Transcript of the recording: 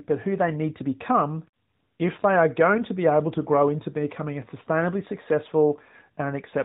but who they need to become if they are going to be able to grow into becoming a sustainably successful and an